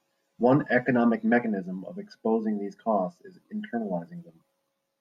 One economic mechanism of exposing these costs is internalizing them.